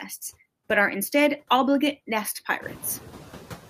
nests, but are instead obligate nest pirates.